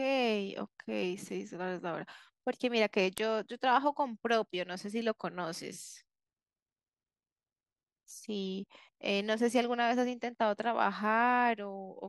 ok, seis dólares la hora. Porque mira que yo, yo trabajo con propio, no sé si lo conoces. Sí, eh, no sé si alguna vez has intentado trabajar o, o